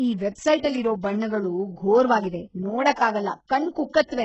ಈ ವೆಬ್‌ಸೈಟಲ್ಲಿರೋ ಬಣ್ಣಗಳು ಘೋರ್‌ವಾಗ್ವಿವೆ..ನೋಡಕ್ಕಾಗಲ್ಲ.. ಕಣ್ಣ್‌ ಕುಕ್ಕತ್ವೆ.